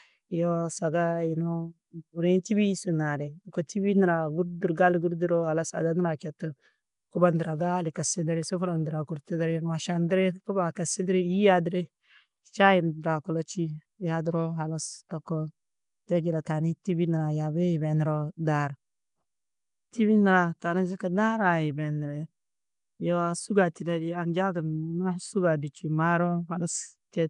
yoo saga yunuũ guriĩ tîbii-ĩ su naari. Lôko tîbi nurã gûrduru gaali gûrduroo halas ada nurã četu kubo ndurã gaali kesidiri, sufura ndurã kûrtuduri mašandiri kuba-ã kesidiri, yî yadiri, šahi ndurã kulo čî yaduroo halas to koo to jiladu tani tîbi nurã yaabii-ĩ yibenuroo daaru. Tîbi nurã tani zaga daarã yibeniri. Yoo sûgu-ã tidedi anja gunna sûgu-ã du čî maaroo halas